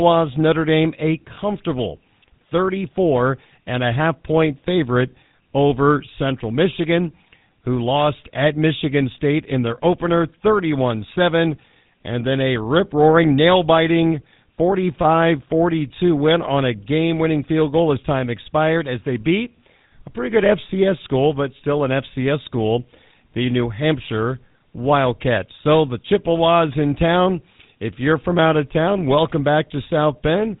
Chippewas. Notre Dame, a comfortable 34 and a half point favorite over Central Michigan, who lost at Michigan State in their opener 31 7, and then a rip roaring, nail biting 45 42 win on a game winning field goal as time expired as they beat a pretty good FCS school, but still an FCS school, the New Hampshire Wildcats. So the Chippewas in town. If you're from out of town, welcome back to South Bend.